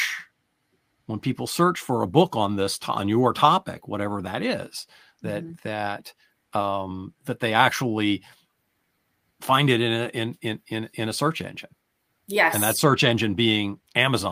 when people search for a book on this on your topic whatever that is that mm-hmm. that um, that they actually find it in a in in in, in a search engine Yes. And that search engine being Amazon